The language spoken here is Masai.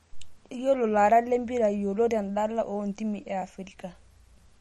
Yiolo laarak lempira yiolot tendala oontiimi efarirka